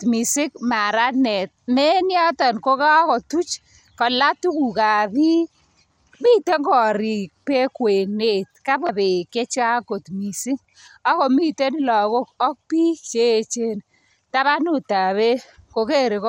mising, maranet ne eng yotok kokotuch tola tukuk ab bik. Miten korik bek kwenet kapwa bek chechang kot mising, akomiten lagok ak bik che echen tabanutab bek kokerei